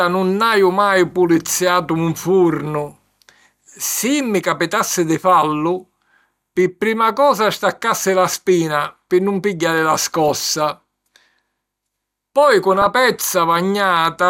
nun haju mai puliziatu un furnu. Si mi capitassi di fallu, pi prima cosa staccassi la spina pi nun pigghiari la scossa. Poi cu na pezza vagnata